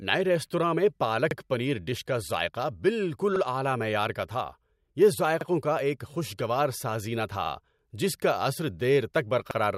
نئے ریستوراں میں پالک پنیر ڈش کا ذائقہ بالکل اعلی معیار کا تھا۔ یہ ذائقوں کا ایک خوشگوار سازینہ تھا جس کا اثر دیر تک برقرار